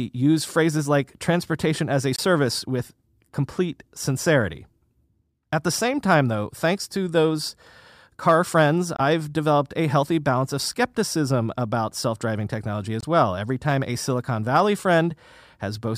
use phrases like transportation as a service with complete sincerity. At the same time, though, thanks to those car friends, I've developed a healthy balance of skepticism about self driving technology as well. Every time a Silicon Valley friend has boasted